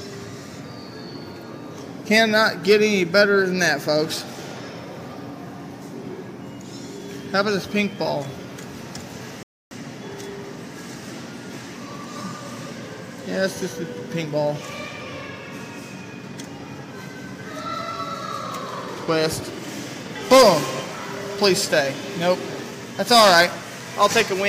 Cannot get any better than that, folks. How about this pink ball? Yeah, it's just a pink ball. quest. Boom. Please stay. Nope. That's all right. I'll take a